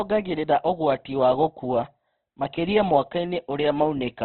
Nĩmongagĩrĩra ũgwati wa gũkua, makĩria mwaka-inĩ ũrĩa maunĩka